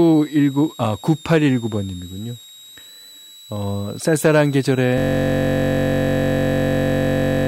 8919, 아, 9819번님이군요. 어, 쌀쌀한 계절에